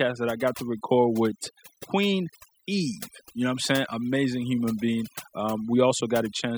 that I got to record with Queen Eve. You know what I'm saying? Amazing human being. Um, we also got a chance